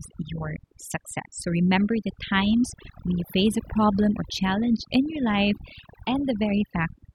your success. So remember the times when you face a problem or challenge in your life and the very fact